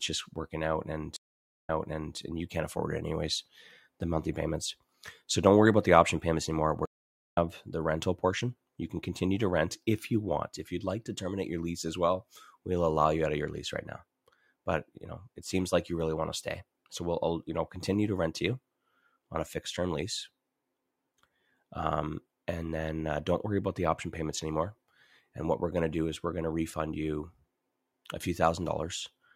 just working out and and you can't afford it anyways the monthly payments so don't worry about the option payments anymore we're have the rental portion you can continue to rent if you want if you'd like to terminate your lease as well we'll allow you out of your lease right now but you know it seems like you really want to stay so we'll you know continue to rent to you on a fixed term lease um, and then uh, don't worry about the option payments anymore and what we're going to do is we're going to refund you a few thousand dollars